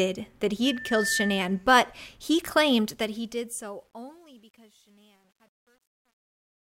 that he had killed Shanann, but he claimed that he did so only because Shanann had first killed Cece